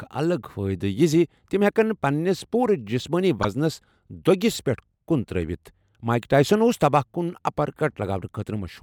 الگ فٲئدٕ یہِ زِ تِم ہیکَن پننِس پوٗرٕ جِسمٲنی وزنَس دۄگِس پتھ کُن ترٲوِتھ، مائیک ٹائسن اوس تباہ کُن اپر کٹ لگاونہٕ خٲطرٕ مشہوٗر۔